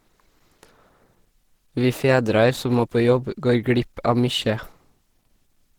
Vi fedrar som må på jobb går glipp av mykje.